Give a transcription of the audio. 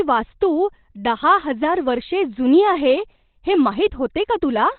वास्तू दहा हजार वर्षे जुनी आहे हे माहीत होते का तुला?